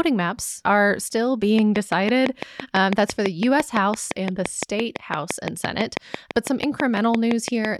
voting maps are still being decided. Um, that's for the U.S. House and the state House and Senate. But some incremental news here